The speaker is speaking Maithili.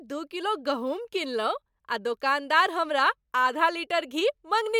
दू किलो गहूम किनलहुँ आ दोकानदार हमरा आधा लीटर घी मङ्गनीमे